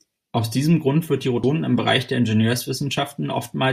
Aus diesem Grund wird die Rotation im Bereich der Ingenieurwissenschaften oftmals